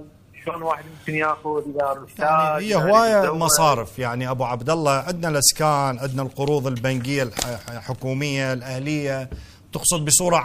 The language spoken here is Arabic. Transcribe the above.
شلون واحد ممكن ياخذ اذا يعني هي يعني هوايه مصارف يعني ابو عبد الله عندنا الاسكان عندنا القروض البنكيه الحكوميه الاهليه تقصد بصوره